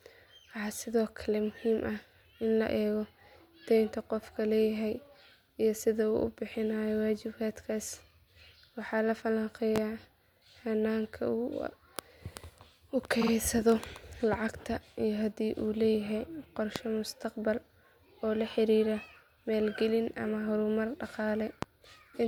sidoo kale muhiim ah in la eego deynta qofku leeyahay iyo sida uu u bixinayo waajibaadkaas. Waxaa la falanqeeyaa hannaanka uu u kaydsado lacagta iyo haddii uu leeyahay qorshe mustaqbalka oo la xiriira maalgelin ama horumar dhaqaale.